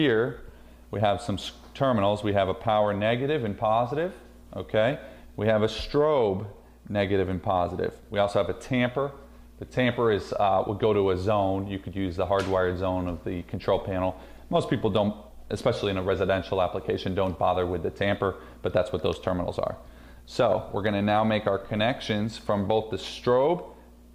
here, we have some terminals. We have a power negative and positive, okay? We have a strobe negative and positive. We also have a tamper. The tamper is uh, would go to a zone. You could use the hardwired zone of the control panel. Most people don't, especially in a residential application, don't bother with the tamper, but that's what those terminals are. So we're gonna now make our connections from both the strobe